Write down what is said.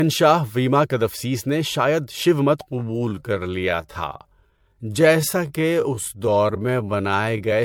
شہنشاہ ویما کدفسیس نے شاید شیو مت کو قبول کر لیا تھا جیسا کہ اس دور میں بنائے گئے